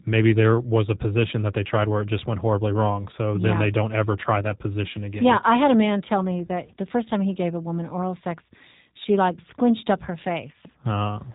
Maybe there was a position that they tried where it just went horribly wrong. So then yeah. they don't ever try that position again. Yeah. I had a man tell me that the first time he gave a woman oral sex, she like squinched up her face. Uh.